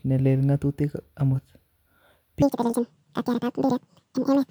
neleel ngatutik amut piik chetelelchin katyaretap mpiret en emeet